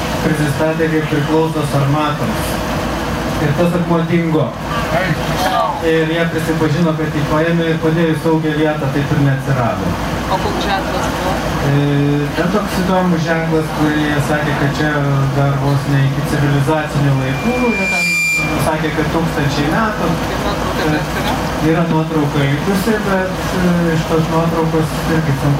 prisistatė kaip priklauso sarmatams. Ir tas akmuo dingo ir jie prisipažino, kad jį paėmė ir padėjo į saugią vietą, taip ir neatsirado. O koks ženklas buvo? E, ten toks įdomus ženklas, kurį jie sakė, kad čia dar vos ne iki civilizacinių laikų, jie ten sakė, kad tūkstančiai metų. Tai yra nuotrauka likusi, bet e, iš tos nuotraukos irgi sunku